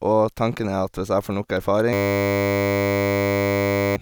Og tanken er at hvis jeg får nok erfaring,